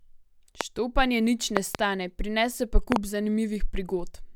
Štopanje nič ne stane, prinese pa kup zanimivih prigod.